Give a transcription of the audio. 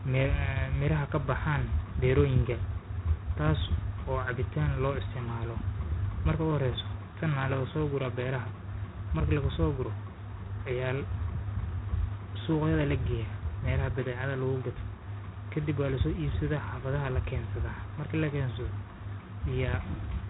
mira ah ka baxan beeroyinka taas oo cabitaan lo isticmaalo. Marka horeysu tan maxa lasoo gurra beeraha marka lagu soo gurro waxayal suuyada la geyay meel baddecaada lagu gadho kadib waaliso iibsado hafadaha la keensada marka la keenso biyaa